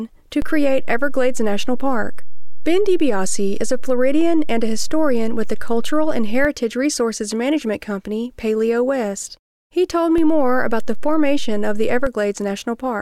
to create Everglades National Park. Ben DiBiase is a Floridian and a historian with the Cultural and Heritage Resources Management Company, Paleo West. He told me more about the formation of the Everglades National Park.